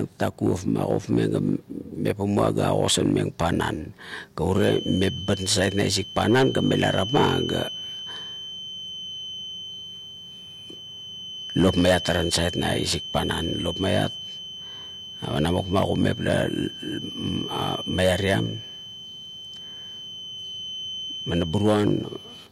tatak kuop ma kafmeng mefanoa ga agosarmeng panan, ga urie meba bat na isik panan ga mela tapma ga lopmiat ara na isik panan. Lopmiat, namit ma kumep la miavian, manaburuan,